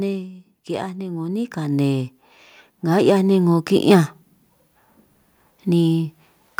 nej ki'hiaj nej 'ngo 'nín kane nga 'hiaj nej 'ngo ki'ñanj ni